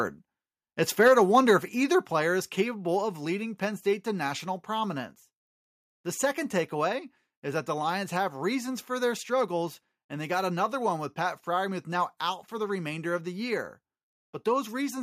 It's fair to wonder if either player is capable of leading Penn State to national prominence. The second takeaway is that the Lions have reasons for their struggles, and they got another one with Pat Freiermuth now out for the remainder of the year. But those reasons